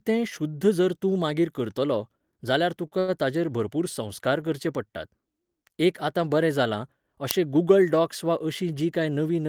तें शुध्द जर तूं मागीर करतलो, जाल्यार तुका ताचेर भरपूर संस्कार करचे पडटात. एक आतां बरें जालां, अशे गूगल डॉक्स वा अशीं जीं कांय नवीं